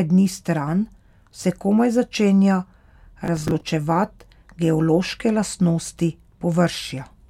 dni stran, se komaj začenja razločevat geološke lastnosti površja.